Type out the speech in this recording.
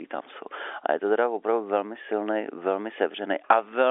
tam jsou. A je to teda opravdu velmi silný, velmi sevřený a velmi